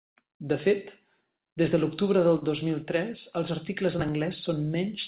De fet, des de l'octubre del dos mil tres, els articles en anglès són menys